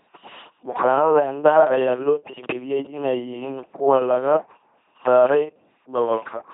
Bukaannada indhaha ayaa loo tixgaliyay inay yihiin kuwo laga saaray gobolka.